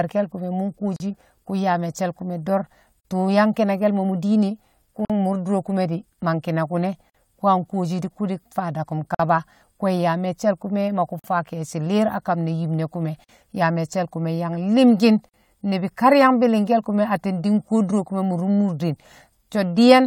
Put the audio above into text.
yi̱karke̱l kṵme̱ mṵ kuwoshi kṵ nyaa me̱cce̱l kṵre̱ do̱r tṵṵ yang ki̱nal mo̱ mu diin e̱, kṵ mmur dure kṵme̱ di̱ ma nkina kṵne̱, kṵyan nkoshi kṵ mfaa dakṵm kaba kṵ yaa me̱cce̱l kṵme̱ ma kṵ faa ke̱e̱shi̱ li̱r a kam ne̱ yim ne̱ kṵ me̱ yaa me̱cce̱l kṵme̱ yang li̱mki̱n ni̱bi̱ kar yang bi̱li̱ngke̱l kṵwe̱ atti̱n di̱ nko dure kṵme̱ mṵrṵm murde̱ so̱ di̱ye̱n